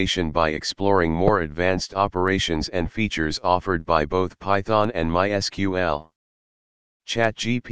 by exploring more advanced operations and features offered by both Python and MySQL. ChatGPT